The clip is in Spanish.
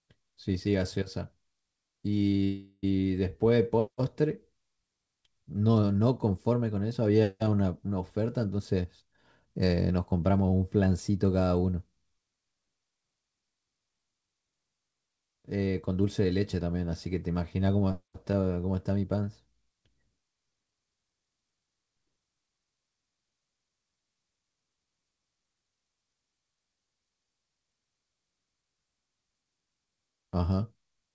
sí, sí, gaseosa. Y después de postre, no, no conforme con eso, había una, una oferta, entonces... Eh, nos compramos un flancito cada uno. Eh, con dulce de leche también, así que te imaginas cómo está, cómo está mi pan. Ajá.